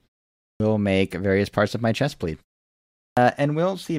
will make various parts of my chest bleed. Uh, and we'll see you